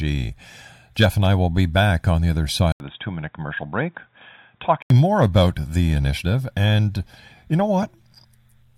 Jeff and I will be back on the other side of this two minute commercial break talking more about the initiative. And you know what?